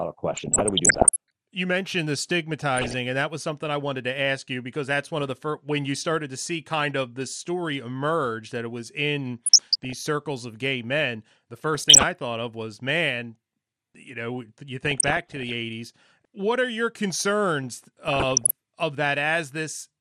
dollar question. How do we do that? you mentioned the stigmatizing and that was something i wanted to ask you because that's one of the first when you started to see kind of the story emerge that it was in these circles of gay men the first thing i thought of was man you know you think back to the 80s what are your concerns of of that as this